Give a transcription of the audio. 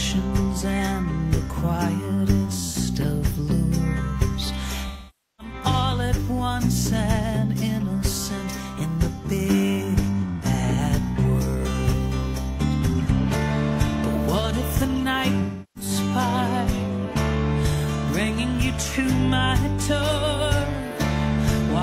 to my door.